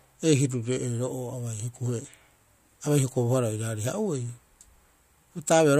Ei hirureero'oo abai hukuhe abai hokobohara oiraarei. Ha uei ta a beehara